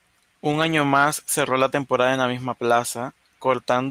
Un año más, cerró la temporada en la misma plaza, cortando